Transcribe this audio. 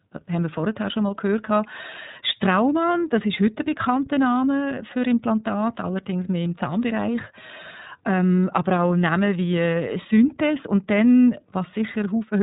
haben wir vorher schon mal gehört. Straumann, das ist heute ein bekannter Name für Implantat, allerdings mehr im Zahnbereich. Ähm, aber auch Namen wie äh, Synthes und dann, was sicher Haufen